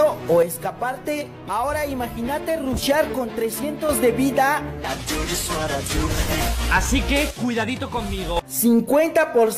o escaparte. Ahora imagínate rushear con 300 de vida. Así que cuidadito conmigo. 50%